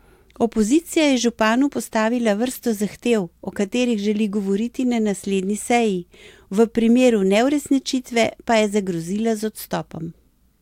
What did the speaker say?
Opozicija je županu postavila vrsto zahtev, o katerih želi govoriti na naslednji seji, v primeru neuresničitve pa je zagrozila z odstopom.